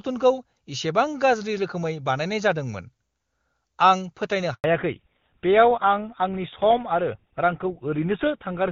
सावथुनखौ इसेबां गाज्रि रोखोमै बानायनाय जादोंमोन। आं फोथायनो हायाखै बेयाव आं आंनि सम आरो रांखौ ओरैनोसो थांगारहोबाय!